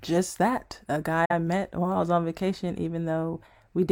just that a guy I met while I was on vacation, even though we did